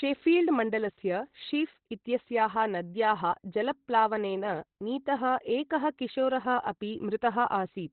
Sheffield मण्डलस्य Sheaf इत्यस्याः नद्याः जलप्लावनेन नीतः एकः किशोरः अपि मृतः आसीत्।